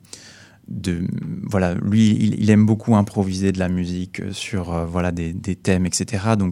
voilà, lui, il, aime beaucoup improviser de la musique euh, sur euh, voilà des, thèmes, etc. Donc,